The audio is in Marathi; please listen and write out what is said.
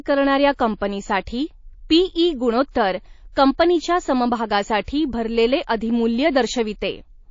करणाऱ्या कंपनीसाठी, पी.ई. गुणोत्तर कंपनीच्या समभागासाठी भरलेले अधिमूल्य दर्शविते.